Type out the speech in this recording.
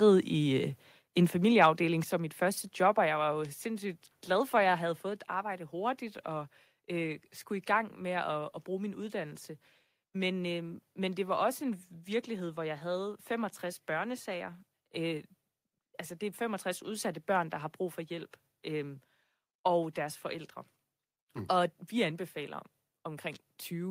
i øh, en familieafdeling som mit første job, og jeg var jo sindssygt glad for, at jeg havde fået et arbejde hurtigt, og øh, skulle i gang med at, at bruge min uddannelse. Men, øh, men det var også en virkelighed, hvor jeg havde 65 børnesager. Øh, altså, det er 65 udsatte børn, der har brug for hjælp, øh, og deres forældre. Mm. Mm. Og vi anbefaler omkring 20